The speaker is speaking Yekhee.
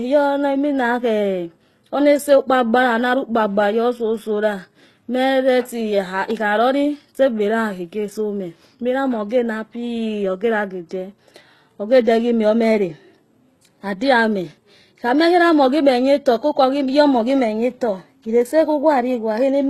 iyo emonakho ona ese ukpakpala naru ulepakpayo sosola. mele isi khalole itso ogbe aya khegesome omie orama ogena pi ogelagede. ogedeoghime omelo. adeyame. llehamo erama orghime dator or lyoma luughime dotor uese ukhualikua. elese